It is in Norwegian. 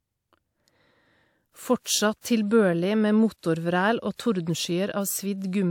Fortsatt tilbørlig med motorvræl og tordenskyer av svidd